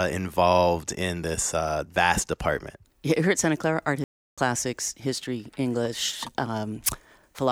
involved in this uh, vast department. Yeah, here at Santa Clara, art classics, history, English, um,